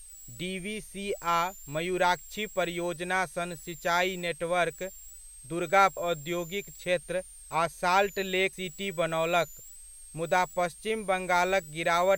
DVC आ मयुराक्षी परियोजना सन सिञ्चाई नेटवर्क, दुर्गापुर औद्योगिक क्षेत्र आ साल्ट लेक सिटी बनौलक, मुदा पश्चिम बङ्गालक गिरावटकेँ